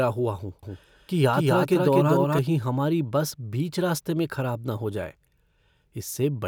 हुआ हूँ कि यात्रा के दौरान कहीं हमारी बस बीच रास्ते में खराब न हो जाए। इससे